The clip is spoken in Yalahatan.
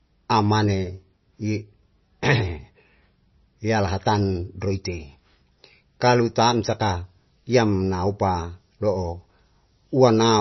Amane yalahatan roi tei kalo tam msaka yam na upa lo'o uwanau